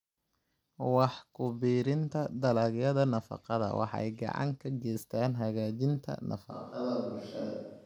Wax ku biirinta Dalagyada Nafaqada waxay gacan ka geystaan ??hagaajinta nafaqada bulshada.